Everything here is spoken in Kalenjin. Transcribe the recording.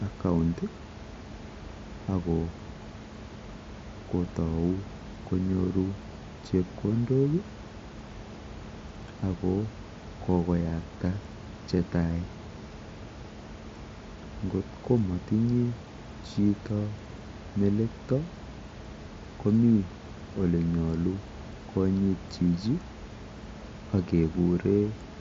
account akl kotau konyoru chepkondok ako kokoyakta che tai. Ngot ko matinye chi melekta komi ole nyalu konyitchi ak kekure